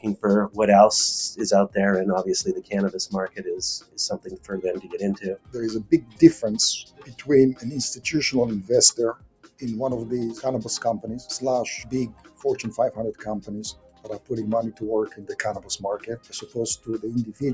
for what else is out there, and obviously the cannabis market is is something for them to get into. There is a big difference between an institutional investor in one of these cannabis companies slash big Fortune 500 companies that are putting money to work in the cannabis market as opposed to the individual